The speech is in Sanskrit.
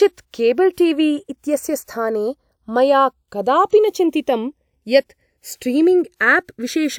केबल् टी वी इत्यस्य स्थाने मया कदापि न चिन्तितम् यत् स्ट्रीमिङ्ग् आप् विशेषाः